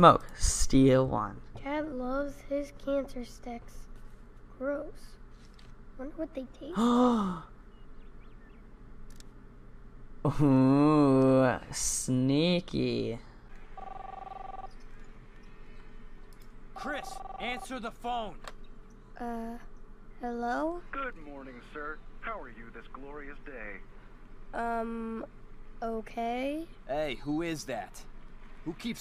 smoke. Steal one. Cat loves his cancer sticks. Gross. Wonder what they taste. Ooh, sneaky. Chris, answer the phone. Uh, hello? Good morning, sir. How are you this glorious day? Um, okay. Hey, who is that? Who keeps